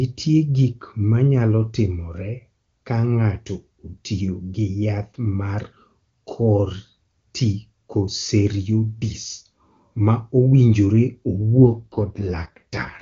Nitie gik ma nyalo timore ka ng�ato otiyo gi yath mar corticosteriods ma owinjore owuo kod laktar.